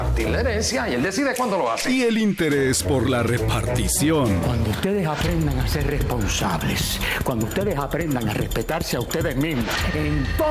repartir la herencia y él decide cuándo lo hace. Y el interés por la repartición. Cuando ustedes aprendan a ser responsables, cuando ustedes aprendan a respetarse a ustedes mismos, entonces